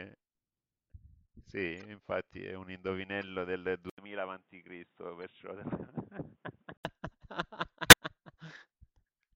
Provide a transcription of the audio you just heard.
Sì, infatti è un indovinello del 2000 avanti Cristo, perciò...